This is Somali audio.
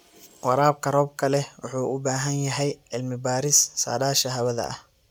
Waraabka roobka leh wuxuu u baahan yahay cilmi-baaris saadaasha hawada ah.